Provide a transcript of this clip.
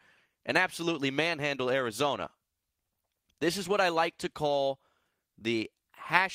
and absolutely manhandle Arizona. This is what I like to call the